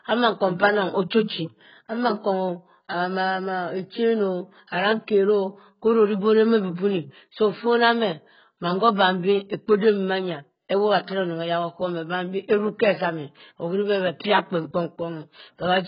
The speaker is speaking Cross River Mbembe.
Amankong p'anong ochochii. Amankongho, ah echen oh, arankere ah, khororibe are me bubuni. so offona meh man ghoban beh ekpo dema mbanya ewobha tarara onongha aya gho-oghọm e. obanbi erukhr ezam e. ohuribeh beh pyibha akpen kpong kpong kpong e. behajibhi